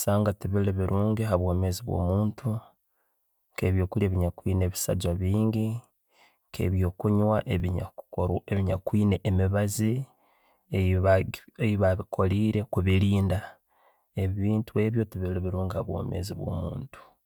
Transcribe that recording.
ebitaali birungi habwomezi bwo muntu. Nke ebyokulya ebye kunyiine ebiisaaju bingi, nka ebyo kunywa ebinyakuko ebinyakwiine emiibaazi eyibagi eyibakolile kubilinda, ebintu ebyo tebiiri birungi habwomezi bwo muntu.